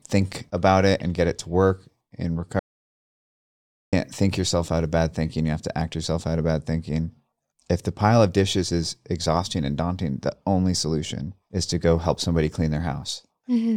think about it and get it to work. In recovery, can't think yourself out of bad thinking. You have to act yourself out of bad thinking. If the pile of dishes is exhausting and daunting, the only solution is to go help somebody clean their house. Mm-hmm.